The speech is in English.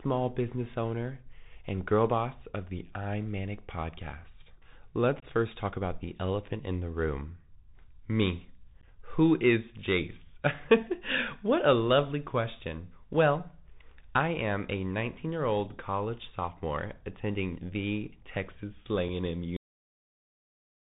small business owner, and girl boss of the I'm Manic podcast. Let's first talk about the elephant in the room me. Who is Jace? what a lovely question. Well, I am a 19 year old college sophomore attending the Texas Slaying M